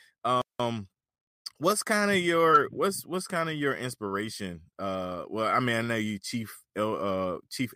Um, what's kind of your what's what's kind of your inspiration uh well i mean i know you chief uh chief